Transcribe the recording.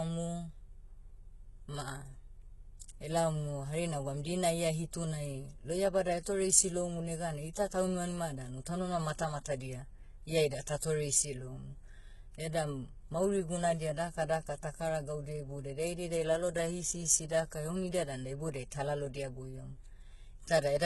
taomu, ma, elaomu hari nagwaum dina ia hitunai, lohiabada etoreisi loumu neganai ita taunnimanima danu taumama matamatadia, ia ida tatoreisi loumu. Edam, mauri gunadia dakadaka ta kara gaudia iboudiai daidediai laloda hisihisi daka heunidia dan da iboudiai ta lalodia boiom. Tada eda